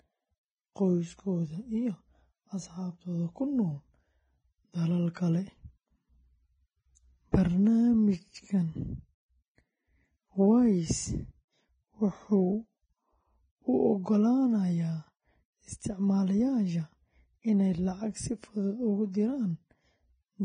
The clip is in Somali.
qoysaskooda iyo asxaabtooda ku nool dalal kale: Barnaamijka Wise wuxuu u oggolaanayaa isticmaalayaasha inay lacag si fudud ugu diraan